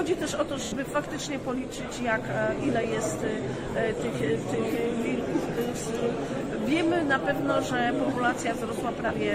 Chodzi też o to, żeby faktycznie policzyć, jak, ile jest tych, tych wilków wiemy na pewno, że populacja wzrosła prawie